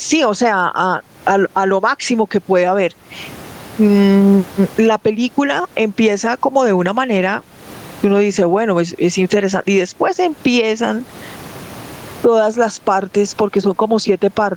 sí, o sea, a, a, a lo máximo que puede haber. Mm, La película empieza como de una manera, que uno dice, bueno, es, es interesante. Y después empiezan todas las partes, porque son como siete